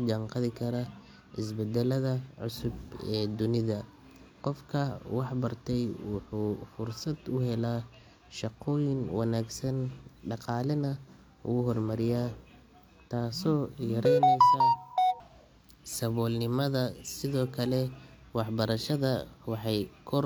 jaanqaadi kara isbeddelada cusub ee dunida. Qofka waxbartay wuxuu fursad u helaa shaqooyin wanaagsan, dhaqaalena wuu horumariyaa, taasoo yareyneysa saboolnimada. Sidoo kale waxbarashada waxay kor